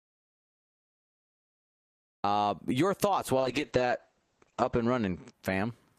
that Uh, your thoughts while I get that up and running, fam.